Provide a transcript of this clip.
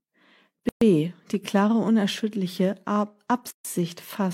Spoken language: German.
B. Die klare, unerschütterliche Absicht fast